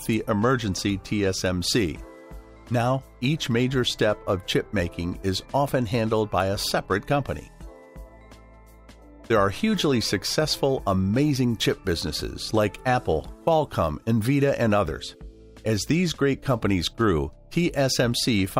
the emergency TSMC. Now, each major step of chip making is often handled by a separate company. There are hugely successful, amazing chip businesses like Apple, Qualcomm, Nvidia, and others. As these great companies grew, TSMC